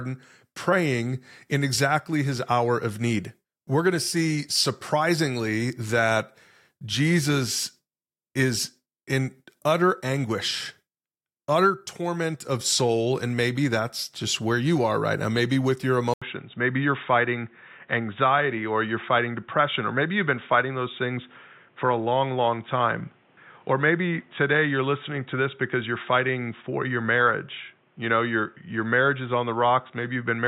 praying in exactly his hour of need. We're going to see surprisingly that Jesus is in utter anguish utter torment of soul. And maybe that's just where you are right now. Maybe with your emotions. Maybe you're fighting anxiety or you're fighting depression, or maybe you've been fighting those things for a long, long time. Or maybe today you're listening to this because you're fighting for your marriage. You know, your your marriage is on the rocks. Maybe you've been